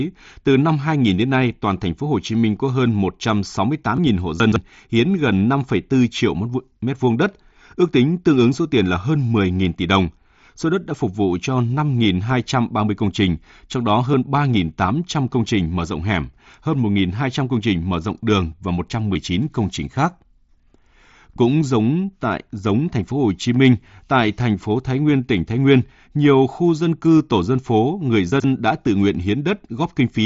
từ năm 2000 đến nay, toàn thành phố Hồ Chí Minh có hơn 168.000 hộ dân hiến gần 5,4 triệu mét vuông đất, ước tính tương ứng số tiền là hơn 10.000 tỷ đồng. Số đất đã phục vụ cho 5.230 công trình, trong đó hơn 3.800 công trình mở rộng hẻm, hơn 1.200 công trình mở rộng đường và 119 công trình khác cũng giống tại giống thành phố Hồ Chí Minh, tại thành phố Thái Nguyên, tỉnh Thái Nguyên, nhiều khu dân cư tổ dân phố, người dân đã tự nguyện hiến đất góp kinh phí